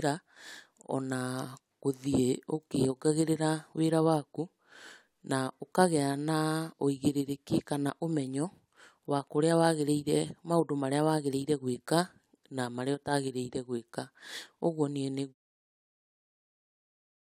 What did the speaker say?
ona gũthiĩ ũkĩongagĩrĩra wĩra waku, na ũkagĩa na ũigĩrĩrĩki kana ũmenyo wa kũrĩa wagĩrĩire, maũndũ marĩa wagĩrĩire gwĩka na marĩa ũtagĩrĩire gwĩka. Ũguo niĩ nĩnguona mawatho macio marĩ ma bata